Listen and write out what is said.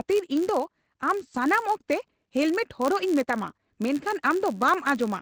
ᱠᱷᱟᱹᱛᱤᱨ ᱤᱧ ᱫᱚ ᱟᱢ ᱥᱟᱱᱟᱢ ᱚᱠᱛᱮ ᱦᱮᱞᱢᱮᱴ ᱦᱚᱨᱚᱜ ᱤᱧ ᱢᱮᱛᱟᱢᱟ, ᱢᱮᱱᱠᱷᱟᱱ ᱟᱢ ᱫᱚ ᱵᱟᱢ ᱟᱸᱡᱚᱢᱼᱟ